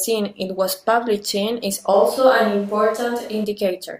it was published in is also an important indicator.